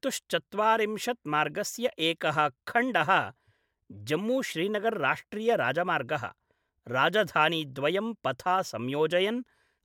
एन्.एच्.चतुश्चत्वारिंशत् मार्गस्य एकः खण्डः जम्मू श्रीनगर् राष्ट्रिय राजमार्गः, राजधानीद्वयं पथा संयोजयन्,